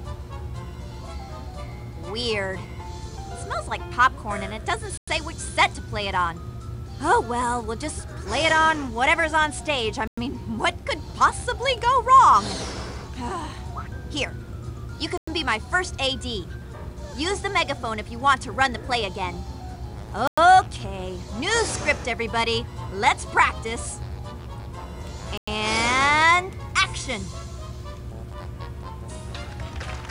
Weird. It smells like popcorn and it doesn't say which set to play it on. Oh well, we'll just play it on whatever's on stage. I mean, what could possibly go wrong? Here, you can be my first AD. Use the megaphone if you want to run the play again. Okay, new script everybody. Let's practice. And action!